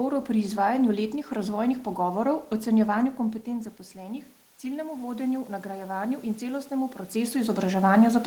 pri izvajanju letnih razvojnih pogovorov, ocenjevanju kompetenc zaposlenih, ciljnem vodenju, nagrajevanju in celostnem procesu izobraževanja